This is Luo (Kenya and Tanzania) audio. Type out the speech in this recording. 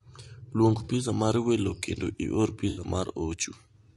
luong pizza mar welo kendo ior pizza mar ochu